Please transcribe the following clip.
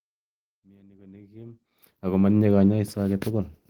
Mnyeni ko nekim ak matinye kanyoiso age tugul.